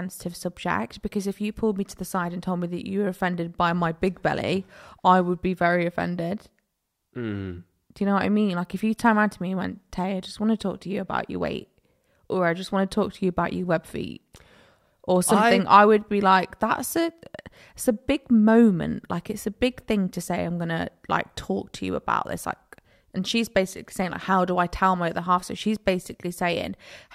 sensitive subject because if you pulled me to the side and told me that you were offended by my big belly i would be very offended mm. do you know what i mean like if you turned around to me and went tay i just want to talk to you about your weight or i just want to talk to you about your web feet or something, I, I would be like, that's a it's a big moment. Like it's a big thing to say I'm gonna like talk to you about this. Like and she's basically saying like how do i tell my other half so she's basically saying